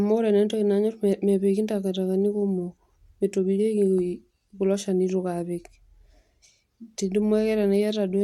amu ore naa entoki nanyor, mepiki ntakatakani kumok eituepiki kulo shanito, indumu Ake tanaa iyata